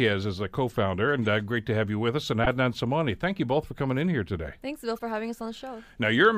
is a co founder, and uh, great to have you with us. And Adnan Samani, thank you both for coming in here today. Thanks, Bill, for having us on the show. Now, you're